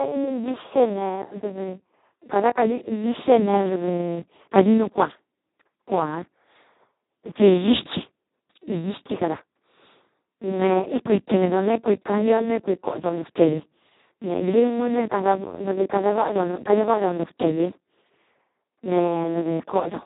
dixe ne dvikādá kadíxe ne kai nuu kuaan kuāān tsi iítsi iítsi ka da ne íkui tɨɨn to né kui kaio né kui koꞌ do ntute i neꞌ limu ne dvi kāda vꞌkadeváꞌa do ntute í ne dɨvī koꞌodo